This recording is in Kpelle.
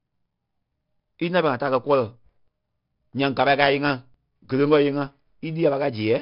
í nîa pɛlɛɛi ta kɛ́ kɔlɛ ǹyaŋ gâpai káa íyee ŋá géleŋ kɔɔ íyee ŋá, ílii a pâi kɛ̂i a sêɛɛ?